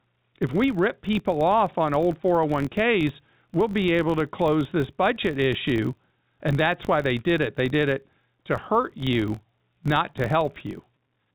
if we rip people off on old 401ks, we'll be able to close this budget issue. And that's why they did it. They did it to hurt you, not to help you.